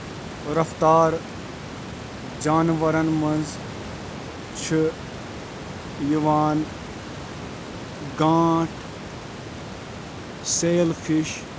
ترین جانورن منٛز چِھ